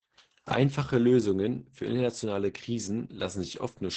Einfache Lösungen für internationale Krisen lassen sich oft nur